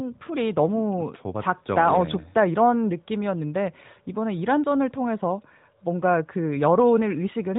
풀이 너무 음, 좁았죠. 작다, 네. 어, 예. 좁다 이런 느낌이었는데 이번에 이란전을 통해서 뭔가 그 여론을 의식을